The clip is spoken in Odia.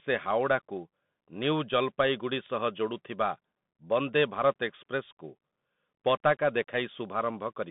ସେ ହାଓଡ଼ାକୁ ନ୍ୟୁ ଜଲ୍‌ପାଇଗୁଡ଼ି ସହ ଯୋଡ଼ୁଥିବା ବନ୍ଦେ ଭାରତ ଏକ୍ସପ୍ରେସ୍‌କୁ ପତାକା ଦେଖାଇ ଶୁଭାରମ୍ଭ